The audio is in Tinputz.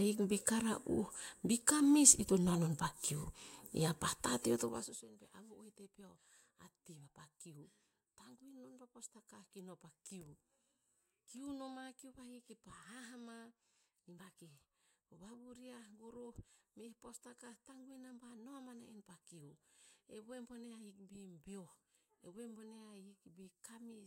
Ahik bi kara uh, bi kamis, i to no non pa kiu, i apah ta tate eo to vasuis ohin pe avu oete peo, ati vapa kiu. Tanguin non pa postakah ki no pa kiu. Kiu noma kiu vahik, ki pa hah ama, ma kih vavuriah, goroh, meh postakah tanguin aban, no abana en pa kiu. Evoe bon ahik bi beoh. E voe boneh ahik bi kamis,